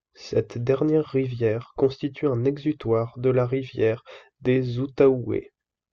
Cette dernière rivière constitue un exutoire de la rivière des Outaouais.